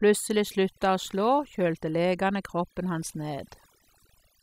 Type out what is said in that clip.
plutseleg slutta å slå, kjølte legane kroppen hans ned.